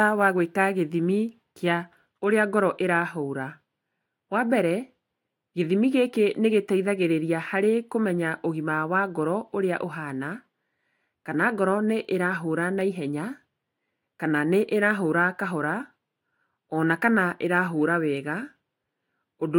wa gwĩka gĩthimi kĩa ũrĩa ngoro ĩrahũra. Wa mbere, gĩthimi gĩkĩ nĩgĩteithagia harĩ kũmenya ũgima wa ngoro ũrĩa ũhana, kana ngoro nĩ ĩrahũra na ihenya, kana nĩ ĩrahũra kahora, ona kana ĩrahũra wega, ũndũ